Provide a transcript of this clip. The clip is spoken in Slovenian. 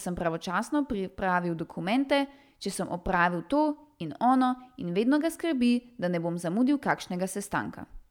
sem pravočasno pripravil dokumente, če sem opravil to in ono in vedno ga skrbi, da ne bom zamudil kakšnega sestanka.